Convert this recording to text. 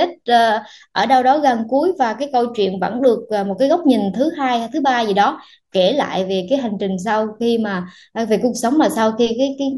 chết ờ, ở đâu đó gần cuối và cái câu chuyện vẫn được ờ, một cái góc nhìn thứ hai hay thứ ba gì đó kể lại về cái hành trình sau khi mà à, về cuộc sống mà sau khi cái cái,